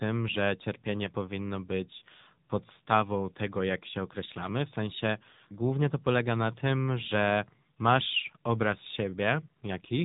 tym, że cierpienie powinno być podstawą tego, jak się określamy. W sensie głównie to polega na tym, że masz obraz siebie jakiś